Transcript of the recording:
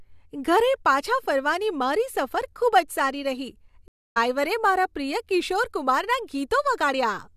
ઘરે પાછા ફરવાની મારી સફર ખૂબ જ સારી રહી. ડ્રાઈવરે મારા પ્રિય કિશોર કુમારનાં ગીતો વગાડ્યાં.